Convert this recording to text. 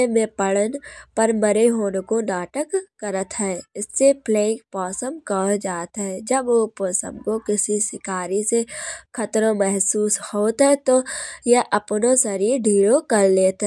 में पड़न पर मरे होये को नाटक करत है। एसे प्लेइंग पोषम कहो जात है। जब ओ पोषम को कसी सिकारी से खतरो महसूस होत है तो ये अपनौ सरीर धीले कर लेत